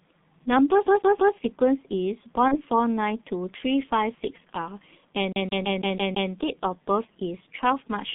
Number sequence IS one four nine two three five six R and Date of birth IS twelve March